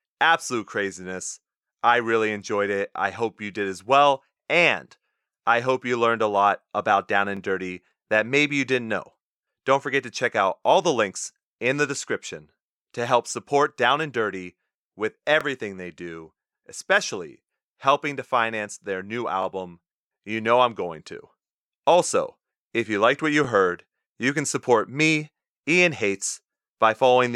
Absolute craziness. I really enjoyed it. I hope you did as well. And I hope you learned a lot about Down and Dirty that maybe you didn't know. Don't forget to check out all the links in the description to help support Down and Dirty with everything they do, especially helping to finance their new album, You Know I'm Going To. Also, if you liked what you heard, you can support me, Ian Hates, by following